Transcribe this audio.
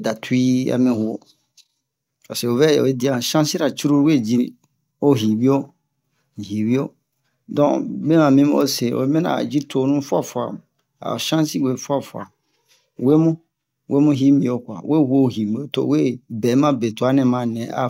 da tuwi ami huwo paseke o vɛ ji oyi dia an chance la curulu we ji ni ho hinbiyo hinbiyo donc mema mimu ose oyi minian o a ji tonu fuwa fuwa ao chance we fuwa fuwa we mu wemu wemu hinbiyo we huwo hinbiyo to o we bɛ ma betuwa nɛma nɛ a